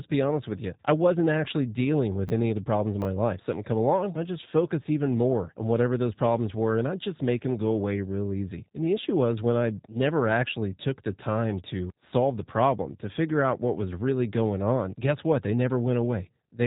be honest with you. I wasn't actually dealing with any of the problems in my life. Something come along, I just focus even more on whatever those problems were and I'd just make them go away real easy. And the issue was when when I never actually took the time to solve the problem, to figure out what was really going on, guess what? They never went away. They